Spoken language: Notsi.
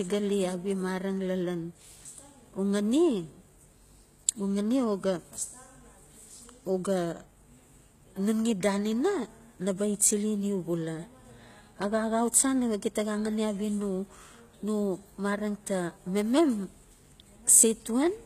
achigali abia mareng lalan u xani xani oga uga nunxi dan ina naba ichilem u bula. Axa axau cha nawe gita ni abia no mareng ta mamen setuan